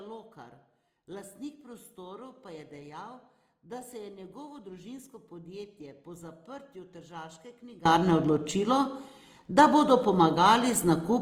Lokar, lastnik prostorov, pa je dejal, da se je njegovo družinsko podjetje po zaprtju Tržaške knjigarne odločilo, da bodo pomagali z nakupom